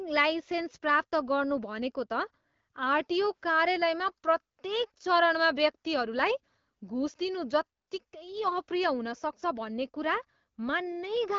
licence प्राप्त गर्नु भनेको त आरटिओ कार्यालयमा प्रत्येक चरणमा व्यक्तिहरूलाई घुस दिनु जत्तिकै अप्रिय हुन सक्छ भन्ने कुरा मान्नै